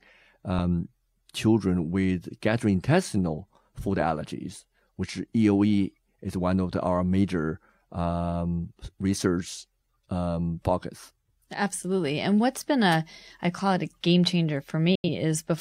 um, children with gastrointestinal food allergies, which EOE is one of the, our major um, research um, focus. Absolutely. And what's been a, I call it a game changer for me, is